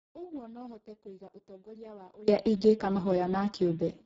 ũrĩa ingĩka mahoya ma kĩũmbe?